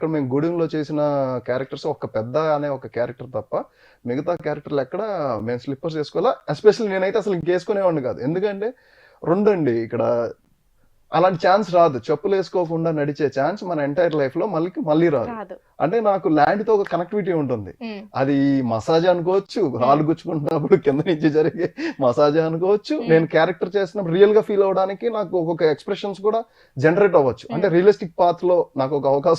ఎక్కడ మేము గూడెంలో చేసిన క్యారెక్టర్స్ ఒక పెద్ద అనే ఒక క్యారెక్టర్ తప్ప మిగతా క్యారెక్టర్లు ఎక్కడ మేము స్లిప్పర్స్ వేసుకోవాలా ఎస్పెషల్లీ నేనైతే అసలు ఇంకేసుకునేవాడిని కాదు ఎందుకంటే రెండండి ఇక్కడ అలాంటి ఛాన్స్ రాదు చెప్పులు వేసుకోకుండా నడిచే ఛాన్స్ మన ఎంటైర్ లైఫ్ లో మళ్ళీ మళ్ళీ రాదు అంటే నాకు ల్యాండ్ తో ఒక కనెక్టివిటీ ఉంటుంది అది మసాజ్ అనుకోవచ్చు రాళ్ళు గుచ్చుకుంటున్నప్పుడు కింద నుంచి జరిగే మసాజ్ అనుకోవచ్చు నేను క్యారెక్టర్ చేసినప్పుడు రియల్ గా ఫీల్ అవడానికి నాకు ఒక్కొక్క ఎక్స్ప్రెషన్స్ కూడా జనరేట్ అవ్వచ్చు అంటే రియలిస్టిక్ పాత్ లో నాకు ఒక అవకాశం